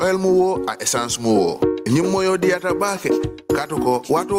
oil mu a katu ko waatu